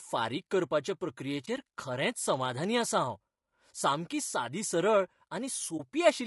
फारीक करपाचे प्रक्रियेचेर खरेंच समाधानी आसां हांव. सामकी सादीसरळ आनी सोंपी आशिल्ली